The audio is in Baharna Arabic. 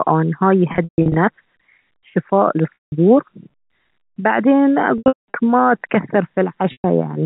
قرآن هاي يهدي النفس شفاء للصدور بعدين اقولك ما تكثر في العشاء يعني